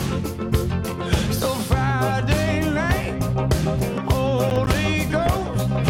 Holy Ghost.